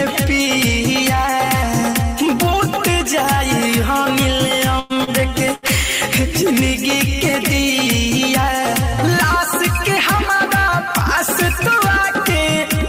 पिया बुत जाई अनिल देख जिंदगी के दिया लाश के हमारा पास तो आके